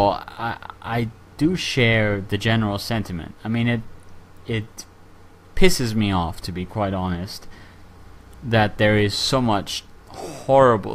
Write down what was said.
all, I I do share the general sentiment. I mean, it it pisses me off to be quite honest that there is so much horrible